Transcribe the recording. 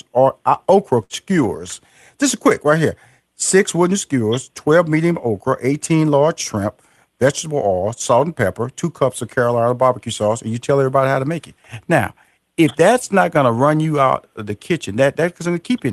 okra skewers. This is quick right here. Six wooden skewers, twelve medium okra, eighteen large shrimp, vegetable oil, salt and pepper, two cups of Carolina barbecue sauce, and you tell everybody how to make it. Now, if that's not gonna run you out of the kitchen, that that's gonna keep you in